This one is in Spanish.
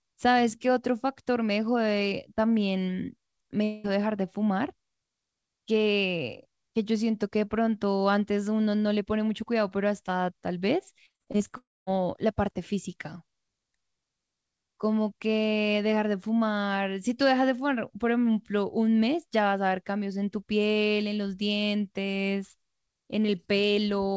¿Sabes qué otro factor me dejó de- también me dejar de fumar? Que, que yo siento que de pronto antes uno no le pone mucho cuidado, pero hasta tal vez es como la parte física como que dejar de fumar. Si tú dejas de fumar, por ejemplo, un mes, ya vas a ver cambios en tu piel, en los dientes, en el pelo,